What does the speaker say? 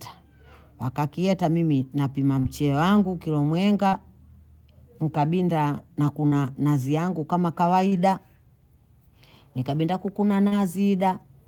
wakakieta mimi na pima mche wangu kilomwenga. Nkabinda na kuna nazi wangu kama kawaida. Nkabinda kukuna nazi ida,